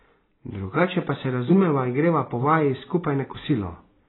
Drugače pa se razumeva in greva po vaji skupaj na kosilo.